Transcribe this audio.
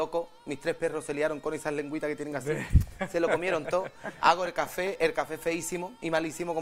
locos. Mis tres perros se liaron con esas lengüitas que tienen que hacer, Se lo comieron todo. Hago el café, el café feísimo y malísimo, como